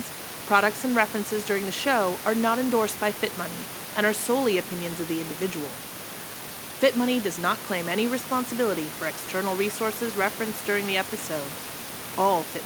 products, and references during the show are not endorsed by Fit Money and are solely opinions of the individual. Fit Money does not claim any responsibility for external resources referenced during the episode. All Fit